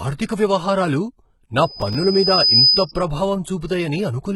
ఆర్థిక వ్యవహారాలు నా పన్నుల మీద ఇంత ప్రభావం చూపుతాయని అనుకోలేదు.